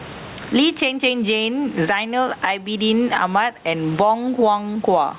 Lee Zhen Zhen Jane Zainal Abidin Ahmad and Bong Hiong Hwa